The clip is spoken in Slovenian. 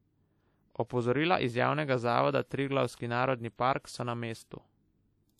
Opozorila iz javnega zavoda Triglavski narodni park so na mestu.